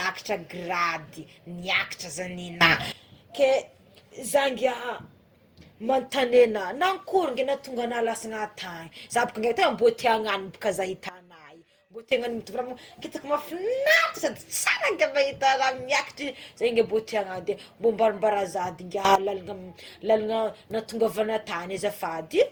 niakatra grady niakatra zagny ena ke za ngia manontagny ana mankory nge nahatonga agnao lasana tany za ko mbo te agnagno boka za itagnao io mbo tegna itako mafinaritra sady tsara nga mahita nahy za miakatry ze mbo tiagnagno tegna mbo ambarambarao za edy ngia lalagna nahatongavana tagny azafady é.